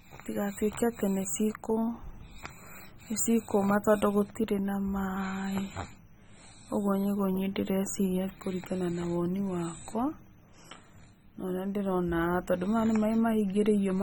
itigatuĩke atĩ nĩcikũma tondũ gũtirĩ na maaĩ. Ũguo nĩguo niĩ ndĩreciria kũringana na woni wakwa, ũria ndĩrona haha, tondũ maya nĩ maaĩ mahingĩrĩirio